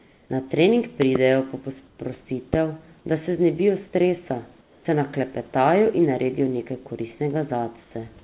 Na trening pridejo po sprostitev, da se znebijo stresa, se naklepetajo in naredijo nekaj koristnega zase.